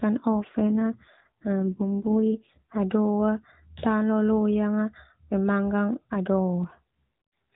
oven, bumbui ado, taon lo loyang, memanggang ado.